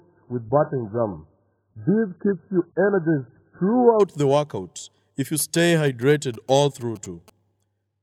with butter and jam. This keeps you energized throughout the workout if you stay hydrated all through too.